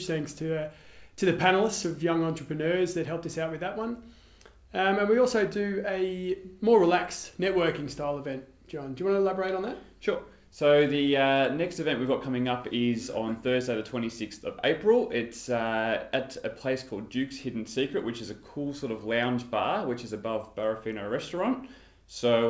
thanks to uh, to the panelists of young entrepreneurs that helped us out with that one. Um, and we also do a more relaxed networking style event. John, do you want to elaborate on that? Sure. So the uh, next event we've got coming up is on Thursday, the 26th of April. It's uh, at a place called Duke's Hidden Secret, which is a cool sort of lounge bar, which is above Barafino Restaurant. So